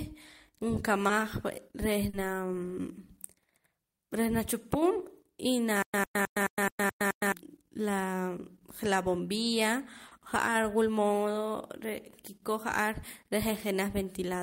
nkamaj rej naa reh nachupum y laa bombilla ja'ar wulmoodo kikoj ja'ar reh je' jenaj ventilador